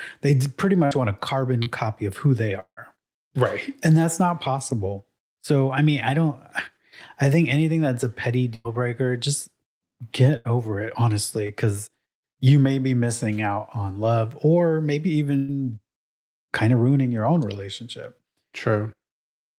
they pretty much want a carbon copy of who they are. Right. And that's not possible. So, I mean, I don't, I think anything that's a petty deal breaker, just get over it, honestly, because you may be missing out on love or maybe even kind of ruining your own relationship. True.